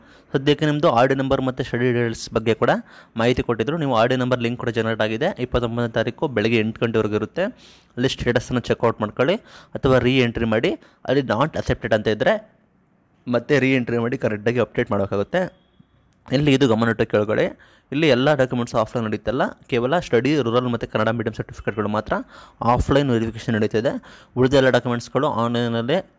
ಸದ್ಯಕ್ಕೆ ನಿಮ್ಮದು R D number ಮತ್ತು ಸ್ಟಡಿ ಡೀಟೇಲ್ಸ್ ಬಗ್ಗೆ ಕೂಡ ಮಾಹಿತಿ ಕೊಟ್ಟಿದ್ದರು ನೀವು ಆರ್ ಡಿ ನಂಬರ್ ಲಿಂಕ್ ಕೂಡ ಜನರೇಟ್ ಆಗಿದೆ ಇಪ್ಪತ್ತೊಂಬತ್ತನೇ ತಾರೀಕು ಬೆಳಗ್ಗೆ ಎಂಟು ಗಂಟೆವರೆಗೂ ಇರುತ್ತೆ ಅಲ್ಲಿ ಸ್ಟೇಟಸನ್ನು ಚೆಕ್ಔಟ್ ಮಾಡ್ಕೊಳ್ಳಿ ಅಥವಾ ರೀ ಎಂಟ್ರಿ ಮಾಡಿ ಅಲ್ಲಿ ನಾಟ್ ಅಕ್ಸೆಪ್ಟೆಡ್ ಅಂತ ಇದ್ದರೆ ಮತ್ತೆ ರೀ ಎಂಟ್ರಿ ಮಾಡಿ ಕರೆಕ್ಟಾಗಿ ಅಪ್ಡೇಟ್ ಮಾಡಬೇಕಾಗುತ್ತೆ ಇಲ್ಲಿ ಇದು ಗಮನಿಟ್ಟು ಕೆಳಗಡೆ ಇಲ್ಲಿ ಎಲ್ಲ ಡಾಕ್ಯುಮೆಂಟ್ಸ್ ಆಫ್ಲೈನ್ ನಡೆಯುತ್ತಲ್ಲ ಕೇವಲ ಸ್ಟಡಿ ರೂರಲ್ ಮತ್ತು ಕನ್ನಡ ಮೀಡಿಯಂ ಸರ್ಟಿಫಿಕೇಟ್ಗಳು ಮಾತ್ರ ಆಫ್ಲೈನ್ ವೆರಿಫಿಕೇಷನ್ ನಡೀತಿದೆ ಉಳಿದ ಎಲ್ಲ ಡಾಕ್ಯುಮೆಂಟ್ಸ್ಗಳು ಆನ್ಲೈನಲ್ಲೇ